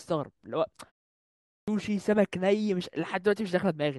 مستغرب اللي هو سوشي سمك ني مش لحد دلوقتي مش داخله دماغي